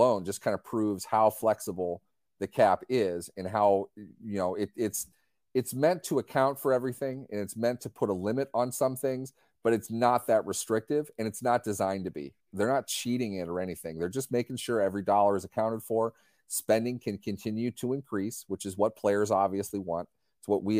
alone just kind of proves how flexible the cap is and how you know it, it's it's meant to account for everything and it's meant to put a limit on some things, but it's not that restrictive and it's not designed to be. They're not cheating it or anything. They're just making sure every dollar is accounted for. Spending can continue to increase, which is what players obviously want. It's what we